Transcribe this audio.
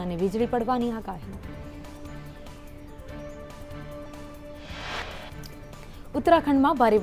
અને વીજળી પડવાની આગાહી ઉત્તરાખંડમાં ભારે